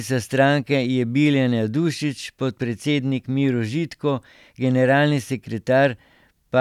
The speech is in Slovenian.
stranke je Biljana Dušić, podpredsednik Miro Žitko, generalni sekretar pa